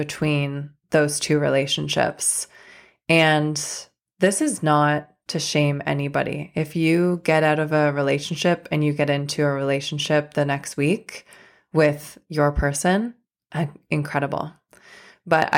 between those two relationships. And this is not to shame anybody. If you get out of a relationship and you get into a relationship the next week with your person, uh, incredible. But I